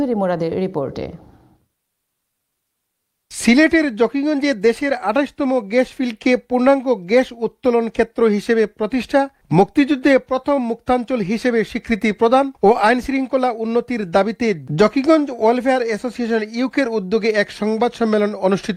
মোরাদের রিপোর্টে সিলেটের জকিগঞ্জে দেশের আঠাশতম গ্যাস ফিল্ডকে পূর্ণাঙ্গ গ্যাস উত্তোলন ক্ষেত্র হিসেবে প্রতিষ্ঠা মুক্তিযুদ্ধে প্রথম মুক্তাঞ্চল হিসেবে স্বীকৃতি প্রদান ও আইন শৃঙ্খলা উন্নতির দাবিতে জকিগঞ্জ ওয়েলফেয়ার অ্যাসোসিয়েশন ইউকের উদ্যোগে এক সংবাদ সম্মেলন অনুষ্ঠিত